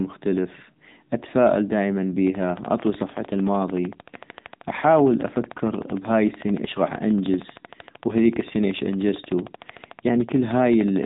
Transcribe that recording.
مختلف، اتفائل دائما بيها ، اطوي صفحة الماضي، احاول افكر بهاي السني اش غاح انجز، وبهذيك السني اش انجزتو - يعني كل هاي ال